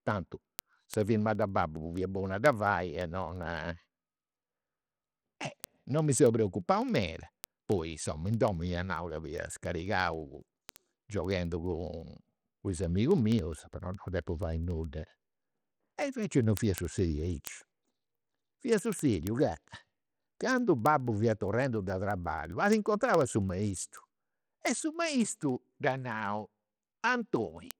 tantu sa firma de babbu fia bonu a dda fai e non non mi seu preocupau meda. Poi insoma, in domu ia nau ca fiu scarigau gioghendu cun is amigus mius, apu nau non depu fai nudda. E invecias non fia sussediu aici. Fia sussediu ca candu babbu fia de traballu, at incontrau su maistu e su maistu dda nau, Antoni